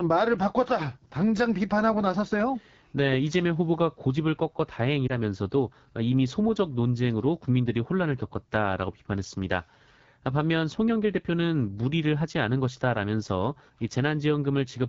말을 바꿨다. 당장 비판하고 나섰어요. 네, 이재명 후보가 고집을 꺾어 다행이라면서도 이미 소모적 논쟁으로 국민들이 혼란을 겪었다라고 비판했습니다. 반면 송영길 대표는 무리를 하지 않은 것이다라면서 이 재난지원금을